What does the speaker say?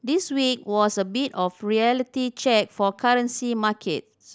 this week was a bit of a reality check for currency markets